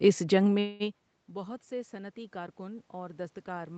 اس جنگ میں بہت سے صنعتی کارکن اور دستکار مارے گئے ۔